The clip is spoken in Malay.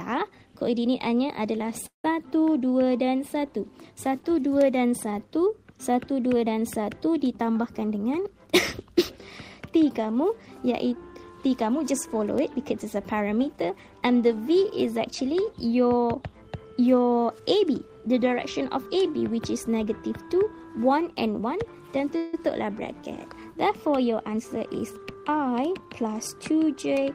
koordinatnya adalah 1 2 dan 1. 1 2 dan 1, 1 2 dan 1 ditambahkan dengan T kamu iaitu T kamu just follow it because it's a parameter and the V is actually your your AB the direction of AB which is negative 2 1 and 1 dan tutuplah bracket therefore your answer is I plus 2J